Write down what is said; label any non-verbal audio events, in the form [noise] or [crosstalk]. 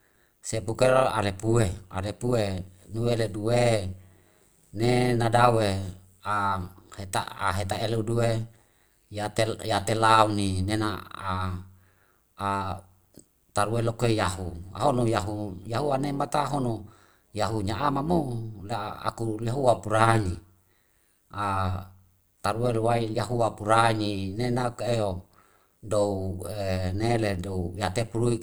sepukera ale pue, ale pue nuele due nena dau'e [hesitation] heta'a leu due yate launi nena [hesitation] tarue lokei yahu. Ahono yahu, yahu anena mata hono nya amomo la aku lehua purani [hesitation] tarue luwai yahua puraini nenake eho dou [hesitation] nele dou yate pului